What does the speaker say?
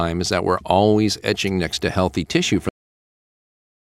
time is that we're always etching next to healthy tissue for